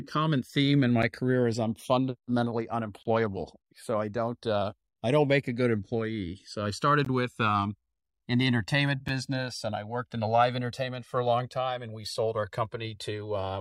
common theme in my career is I'm fundamentally unemployable. So I don't uh, I don't make a good employee. So I started with um, in the entertainment business, and I worked in the live entertainment for a long time, and we sold our company to uh,